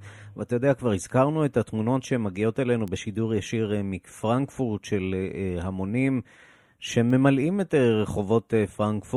ואתה יודע, כבר הזכרנו את התמונות שמגיעות אלינו בשידור ישיר אה, מפרנקפורט של אה, המונים. שממלאים את רחובות פרנקפורט,